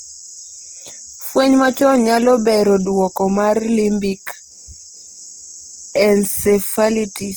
Fueny machon nyalo bero duoko mar limbic encephalitis